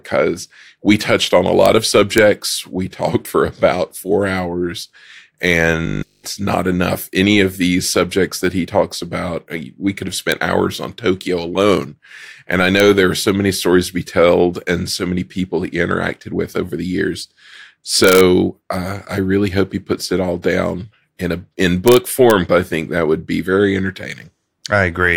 because we touched on a lot of subjects. We talked for about four hours and it's not enough. Any of these subjects that he talks about, uh, we could have spent hours on Tokyo alone. And I know there are so many stories to be told and so many people he interacted with over the years. So uh, I really hope he puts it all down in a in book form. I think that would be very entertaining. I agree.